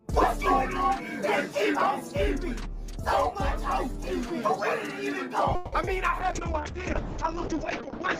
What's going on here? They keep on So much housekeeping. But oh, where did it even go? I mean, I have no idea. I looked away for one